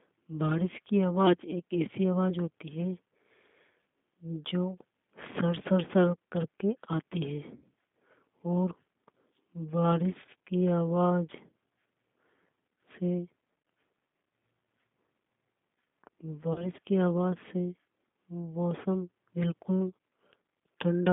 बारिश की आवाज एक ऐसी आवाज होती हे जो सर सर करके आती है। और बारिश की आवाज से बारिश की आवाज से मौसम बिल्कुल ठंडा